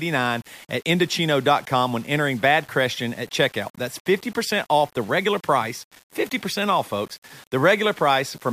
$389 at Indochino.com when entering Bad Christian at checkout. That's 50% off the regular price, 50% off, folks, the regular price for